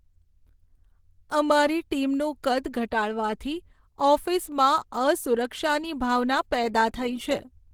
અમારી ટીમનું કદ ઘટાડવાથી ઓફિસમાં અસુરક્ષાની ભાવના પેદા થઈ છે.